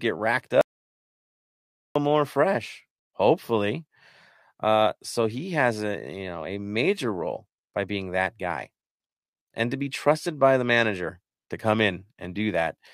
get racked up. more fresh, hopefully. Uh, so he has a you know a major role by being that guy, and to be trusted by the manager to come in and do that.